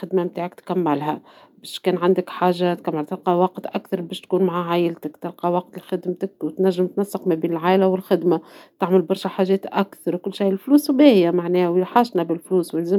الخدمة نتاعك تكملها باش كان عندك حاجة تلقى وقت أكثر باش تكون مع عايلتك ، تلقى وقت لخدمتك تنجم تنسق بين العايلة والخدمة ، تعمل برشا حاجات أكثر ، الفلوس باهية معناها وحاجتنا بالفلوس ولازملنا